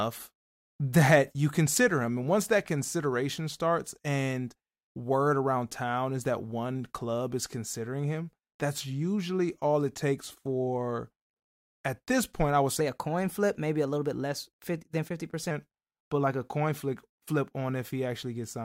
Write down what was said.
enough that you consider him. And once that consideration starts and word around town is that one club is considering him, that's usually all it takes for at this point i would say a coin flip maybe a little bit less 50, than 50% but like a coin flip flip on if he actually gets signed